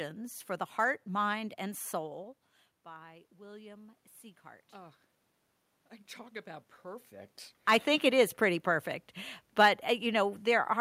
for the Heart, Mind, and Soul by William Sieghart. Ugh. I talk about perfect. I think it is pretty perfect. But, uh, you know, there